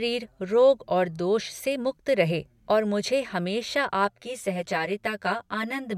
शरीर रोग और दोष से मुक्त रहे और मुझे हमेशा आपकी सहचारिता का आनंद